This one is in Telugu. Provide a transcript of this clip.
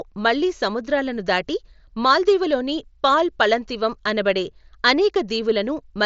మళ్లీ సముద్రాలను దాటి మాల్దీవులలోని పాల్ పళంతివమ్ అనబడే అనేక దీవులను